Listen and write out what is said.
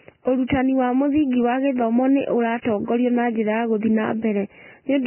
Ũrutani wa mũthingi wa gĩthomo nĩ ũratongorio na njĩra ya gũthiĩ na mbere, nĩ ũndũ